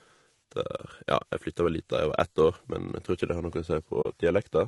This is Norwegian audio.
der Ja, jeg flytta vel dit da jeg var ett år, men jeg tror ikke det har noe å si på dialekten.